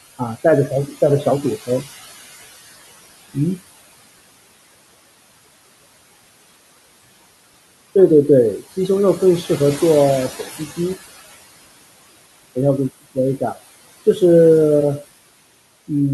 啊，带着小带着小骨头。嗯，对对对，鸡胸肉更适合做手撕鸡。等一下我给你说一下，就是嗯，